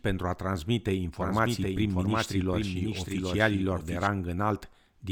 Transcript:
pentru a transmite informații prim-ministrilor și oficialilor de rang înalt